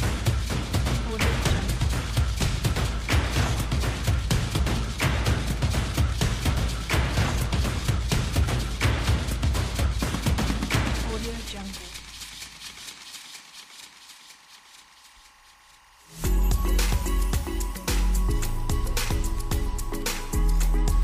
Thank you.